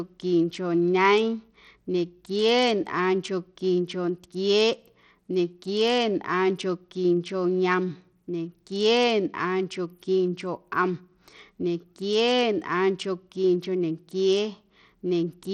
ñeeⁿ, ñequieenꞌaaⁿnchonquincho ntquieeꞌ, ñequieenꞌaaⁿnchonquincho yom, ñequieenꞌaaⁿnchonquincho ꞌom, ñequieenꞌaaⁿnchonquincho ñenquiee,